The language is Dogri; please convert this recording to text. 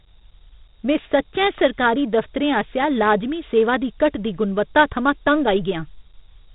में सच्चैं सरकारी दफ्तरें आसेआ लाजमी सेवां दी घटदी गुणवत्ता थमां तंग आई गेआं।